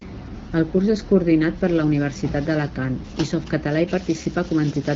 El curs és coordinat per la Universitat d'Alacant, i Softcatalà hi participa com a entitat